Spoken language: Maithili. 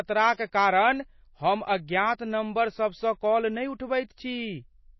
खतराक कारण हम अज्ञात नम्बरसभसँ कॉल नहि उठबैत छी।